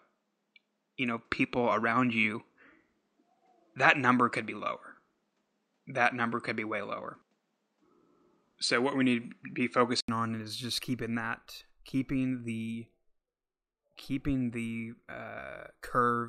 you know, people around you that number could be lower. That number could be way lower. So what we need to be focusing on is just keeping that, keeping the, keeping the uh, curve